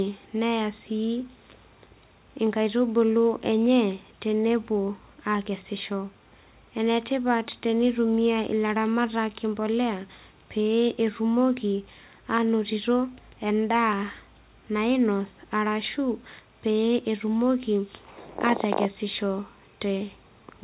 neya sii nkaitubulu enye tenepuo akesisho. Enetipat tenetumia ilaramatak embolea pee etumoki anotito endaa nainos ashu petumoki atekesisho tenkumoi.